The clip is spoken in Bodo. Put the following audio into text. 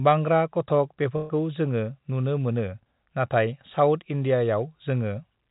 बांग्रा कथक बेफोरखौ जोङो नुनो मोनो नाथाय साउथ इण्डिया (South India) आव जोङो